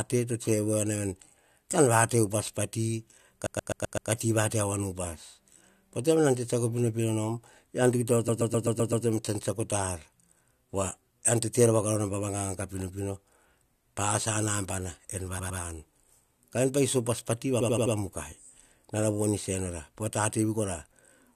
Tate to tsoe voai na veni. Kan vate upas ati, ka ti vate avoan pa upas. Po toim nan tsetseako pinopino nom, ean to kita onoto nom tsiako ta ar. Pove an to te rova nom pa va gaga pinopino. Asa nabana en vanu, pa iso upas pa ti vamukai, nara vonis enora, pova tate vi kora